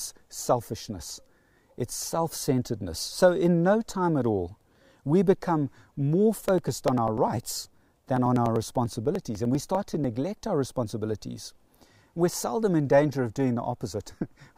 selfishness, it's self centeredness. So, in no time at all, we become more focused on our rights than on our responsibilities, and we start to neglect our responsibilities. We're seldom in danger of doing the opposite,